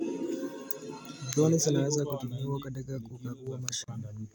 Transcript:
Droni zinaweza kutumiwa katika kukagua mashamba.